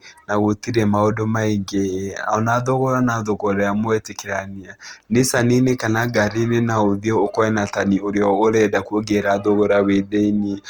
na gũtirĩ maũndũ maingĩ. Ona thogora no thogora ũrĩa mwetĩkĩrania. Nicani-inĩ kana ngari-inĩ no ũthiĩ ũkorane na tani ũrĩa ũrenda kuongerera thogora wĩ thĩiniĩ,